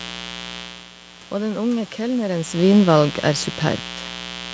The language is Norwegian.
Og den unge kelnerens vinvalg er superbt.